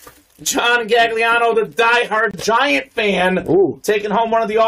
John Gagliano, the die-hard Giant fan, Ooh. taking home one of the